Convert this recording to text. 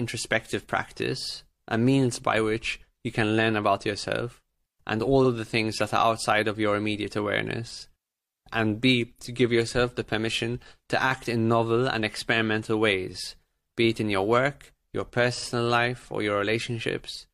introspective practice, a means by which you can learn about yourself and all the things that are outside of your immediate awareness, and B, to give yourself the permission to act in novel and experimental ways, be it in your work, your personal life, or your relationships.